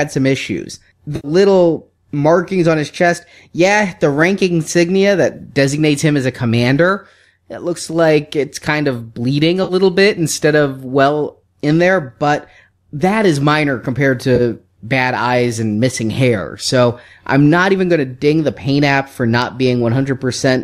some issues the little markings on his chest. Yeah, the rank insignia that designates him as a commander. It looks like it's kind of bleeding a little bit instead of well in there, but that is minor compared to bad eyes and missing hair. So I'm not even going to ding the paint app for not being 100%